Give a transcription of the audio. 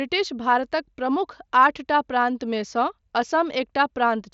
British भारतक प्रमुख आठटा प्रान्तमे सँ असम एकटा प्रान्त